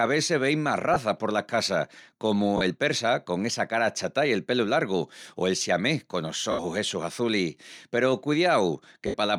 ca ves se vein más razas polas casas, comu el persa, con esa cara achatá i el pelu largu; o el siamés, conos ojus essus azulis. Peru cudiau, que pala